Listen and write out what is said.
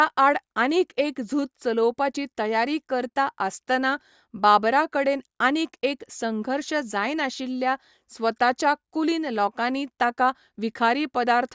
आनीक एक झूज चलोवपाची तयारी करता आसतना बाबराकडेन आनीक एक संघर्श जायनाशिल्ल्या स्वताच्या कुलीन लोकांनी ताका विखारी पदार्थ